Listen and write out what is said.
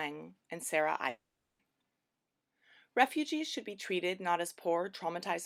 Weng, and Sarah Refugees should be treated not as poor, traumatized